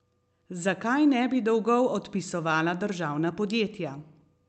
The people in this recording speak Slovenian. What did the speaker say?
Zakaj ne bi dolgov odpisovala državna podjetja?